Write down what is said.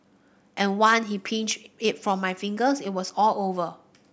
and one he'd pinched it from my fingers it was all over